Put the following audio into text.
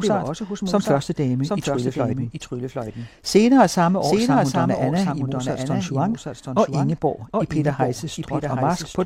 det var også hos Mozart som første dame i Tryllefløjten. Senere samme år sang hun Donna Anna i Mozarts Don Juan og Ingeborg i Peter Heises Strot